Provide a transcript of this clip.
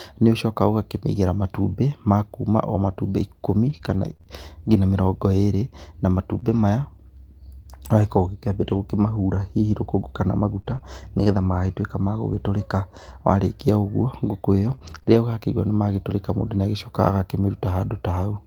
nĩ ũcokaga ũgakĩmĩigĩra matumbĩ ma kuuma o matumbĩ ikũmi, kana nginya mĩrongo ĩrĩ, na matumbĩ maya, marĩa ũgĩkoragwo ũgĩkĩambĩte gũkĩmahura hihi rũkũngũ kana maguta, nĩgetha magagĩtuĩka magũgĩtũrĩka. Warĩkia ũguo, ngũkũ ĩyo, rĩrĩa ũgakĩigua nĩ matũrĩka mũndũ nĩ agĩcokaga agakĩmĩruta handũ ta hau.